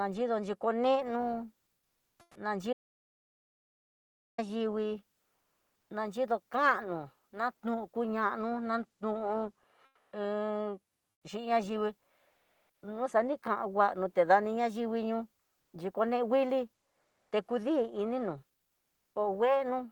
nayido xhikonenó, nanyido nayingui nayido kano, nanuyukuña nú nan nuú he xhin ayivii noxanikangua no te dani ñayivii ñoo yoné wuili te di ininó ho ngueno,